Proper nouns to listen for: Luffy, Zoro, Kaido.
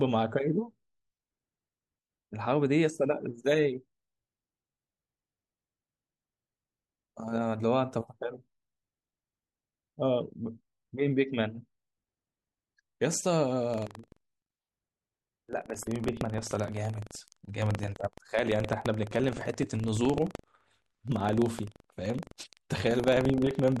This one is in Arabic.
مع كايدو الحرب دي يا اسطى لا ازاي آه، اللي هو انت متخيل؟ اه مين بيكمان يا اسطى آه، لا بس مين بيكمان يا اسطى لا جامد جامد يعني انت تخيل يعني انت احنا بنتكلم في حته ان زورو مع لوفي فاهم تخيل بقى مين بيكمان